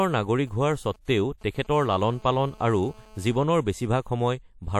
নাগৰিক হোৱাৰ স্বত্ত্বেও তেখেতৰ লালন-পালন আৰু জীৱনৰ বেছিভাগ সময়